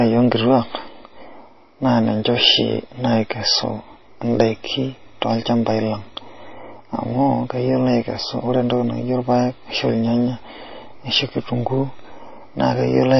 siai oonkituak naa ninje oshi nakesu indaiki tolchambai lang', amu keyiolo atekesu ore entoki naijo olpayeki ashu ilnyanya ashu kitunguu naa atekesu